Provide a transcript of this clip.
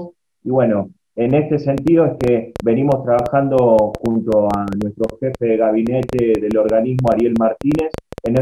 y bueno, en este sentido es que venimos trabajando junto a nuestro jefe de gabinete del organismo, Ariel Martínez, en